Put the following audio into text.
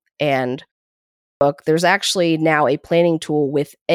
and Facebook. There's actually now a planning tool within